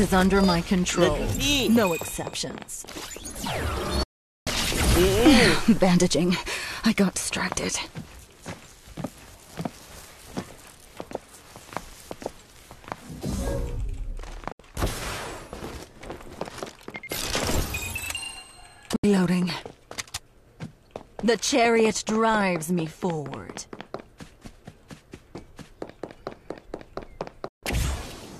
is under my control. No exceptions. Yeah. Bandaging. I got distracted. Reloading. The chariot drives me forward.